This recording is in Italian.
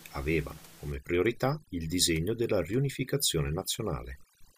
avevano, come priorità, il disegno della riunificazione nazionale.